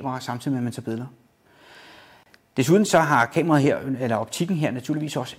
kamera samtidig med at man tager billeder. Desuden så har kameraet her, eller optikken her, naturligvis også